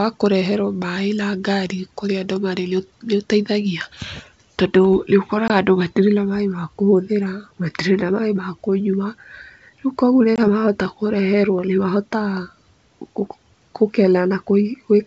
wa kũreherwo maaĩ na ngari kũrĩa andũ marĩ nĩ ũteithagia, tondũ nĩ ũkoraga andũ matirĩ na maaĩ ma kũhũthĩra, matirĩ na maaĩ ma kũnyua, rĩu kũoguo rĩrĩa mahota kũreherwo, nĩ mahotaga kũkena na gwĩka